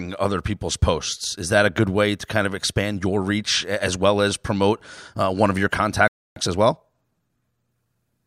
other people's posts? Is that a good way to kind of expand your reach as well as promote uh, one of your contacts as well?